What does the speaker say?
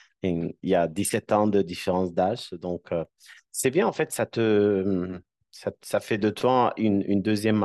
Et il y a 17 ans de différence d'âge. Donc, euh, c'est bien, en fait, ça te, ça, ça fait de toi une, une deuxième